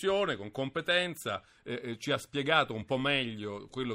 passione, con competenza, eh, ci ha spiegato un po' meglio quello che